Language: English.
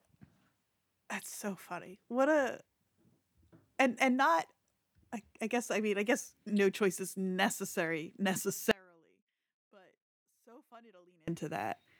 that's so funny. What a and and not I, I guess I mean I guess no choice is necessary necessarily, into that.